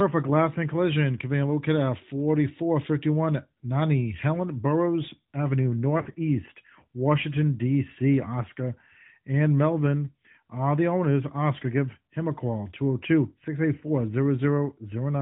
for Glass and Collision, conveying located at 4451 Nannie Helen Burroughs Avenue, Northeast, Washington, D.C. Oscar and Melvin are the owners. Oscar, give him a call, 202-684-0009,